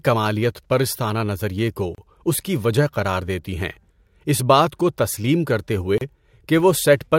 کمالیت پرستانہ نظریہ کو اس کی وجہ قرار دیتی ہیں، اس بات کو تسلیم کرتے ہوئے کہ وہ سیٹ پر